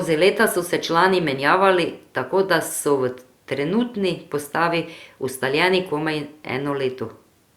leta so se člani menjavali, tako da so v trenutni postavi ustaljeni komaj eno leto.